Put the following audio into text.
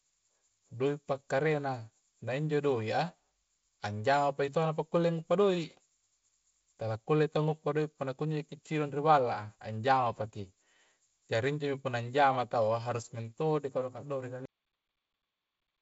doe' pa akkarena na injo doe' a anjama paki taua na pakulle guppa doe' tala kulle tau mappa doe' punna kunjo jaki cidong ri balla a angjamapaki. jari intu injo punna anjamangki taua harus mintodo ki di kaddo-kadori kalea